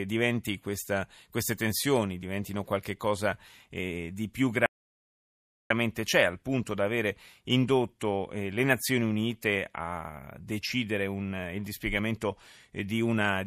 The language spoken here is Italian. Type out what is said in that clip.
questa, queste tensioni diventino qualcosa eh, di più grave certamente c'è, al punto da avere indotto eh, le Nazioni Unite a decidere un, il dispiegamento eh, di una, di,